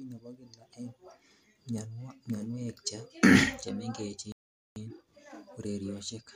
nepo kila ing mionwek che mengech ing urerioshek.